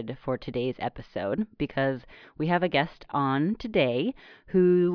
for today's episode because we have a guest on today whose